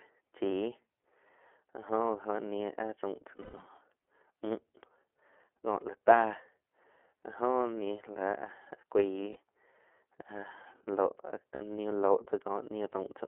chíh la jo gi oh ní áh raum tzá noh müh kóh lá táh áh jo ni la áh cuaig nii lóh tzá kóh niu raum tza